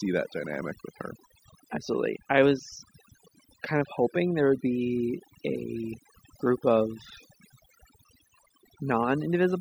that dynamic with her. Absolutely. I was kind of hoping there would be a group of non-indivisible